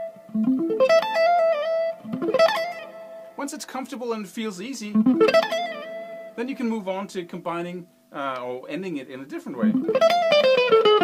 Once it's comfortable and feels easy, then you can move on to combining uh, or ending it in a different way.